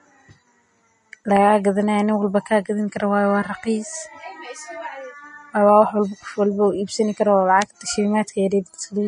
lagaa gadanaayo waa raqiis qof walbo iibsanayo aad